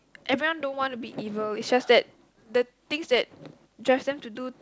everyone don't want to be evil is just that the things that judge them to do